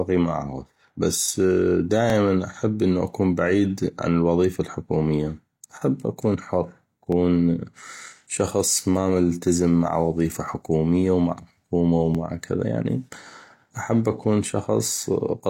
معغف بس دايما احب انو اكون بعيد عن الوظيفه الحكومية احب اكون حر اكون شخص ما ملتزم مع وظيفه حكوميه ومع كذا يعني احب اكون شخص قطاع